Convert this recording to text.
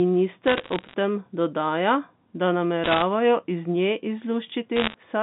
Minister ob tem dodaja, da nameravajo iz nje izluščiti vsa